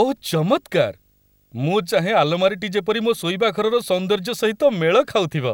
ଓଃ ଚମତ୍କାର ! ମୁଁ ଚାହେଁ ଆଲମାରୀଟି ଯେପରି ମୋ ଶୋଇବା ଘରର ସୌନ୍ଦର୍ଯ୍ୟ ସହିତ ମେଳ ଖାଉଥିବ।